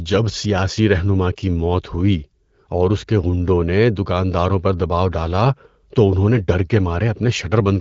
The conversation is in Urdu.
جب سیاسی رہنما کی موت ہوئی اور اس کے غنڈوں نے دکانداروں پر دباؤ ڈالا تو انہوں نے ڈر کے مارے اپنے شٹر بند